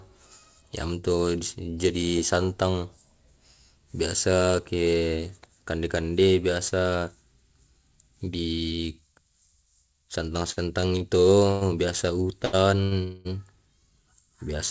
ya tu mancaji santan. Biasa utan biasa